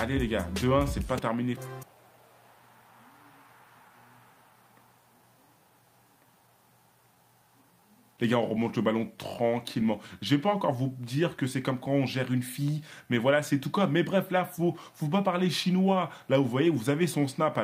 Allez les gars, 2-1, c'est pas terminé. Les gars, on remonte le ballon tranquillement. Je vais pas encore vous dire que c'est comme quand on gère une fille, mais voilà, c'est tout comme. Mais bref, là, faut, faut pas parler chinois. Là, vous voyez, vous avez son snap à